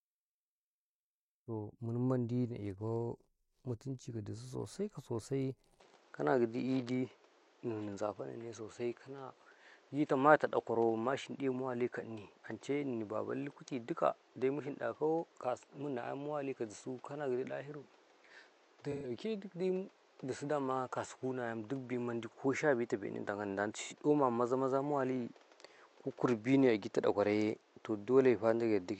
To menmandi na eko mutunci ka dusu sosai ka sosai kana gidi Idi inii zaafanane sosai ka sosai gita maita ɗakwaro ma shinɗe mu wali ka ini inka batta lukutigid dai mu shinɗako kasu kunna ayam muwali ka dusu kana gidi Dahiru de lauke dai dusu dama kasu kunna ayam duk bimandi ku nhinbad ka belu ta beɗi swhinɗoma maza-maza mu wali ku kurbine a gida ɗakwaro to dole fa Ndag yardikaye